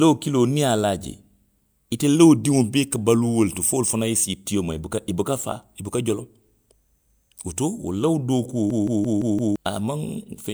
wo kiloo niŋ i ye a laa jee. atelu la wo diŋo bee ka baluu wo le to, fo wolu fanaŋ ye si tio ma, a buka, i buka faa, i buka joloŋ. woto, wolu la wo dookuo, a maŋ feŋ,